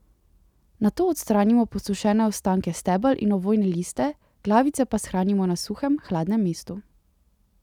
Nato odstranimo posušene ostanke stebel in ovojne liste, glavice pa shranimo na suhem, hladnem mestu.